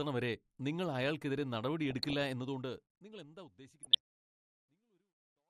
എത്തണവരെ നിങ്ങൾ അയാൾക്കെതിരെ നടപടിയെടുക്കില്ല എന്നതോണ്ട് നിങ്ങൾ എന്താ ഉദ്ദേശിക്കുന്നെ? നിങ്ങൾ ഒരു